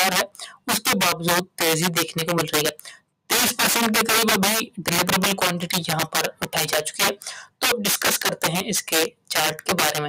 है उसके बावजूद तेज़ी देखने को मिल रही है तेईस परसेंट के करीब अभी डिलीवरेबल क्वांटिटी यहाँ पर उठाई जा चुकी है तो अब डिस्कस करते हैं इसके चार्ट के बारे में